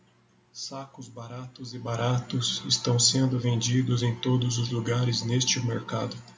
Sacos baratos e baratos estão sendo vendidos em todos os lugares neste mercado.